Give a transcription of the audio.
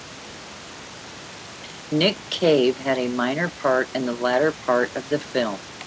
Nick Cave had a minor part in the latter part of the film.